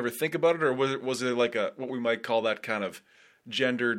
ever think about it, or was it was it like a what we might call that kind of gendered